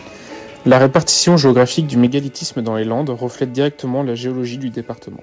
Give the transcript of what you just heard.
La répartition géographique du mégalithisme dans les Landes reflète directement la géologie du département.